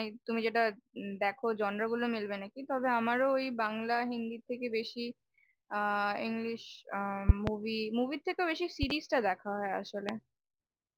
তুমি যেটা উম, দেখো জনরা গুলো মিলবে নাকি তবে আমারও ওই বাংলা হিন্দি থেকে বেশি আহ ইংলিশ মুভি মুভির থেকেও বেশি সিরিজটা দেখা হয় আসলে